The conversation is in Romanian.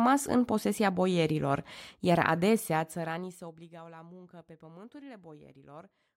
rămas în posesia boierilor, iar adesea țăranii se obligau la muncă pe pământurile boierilor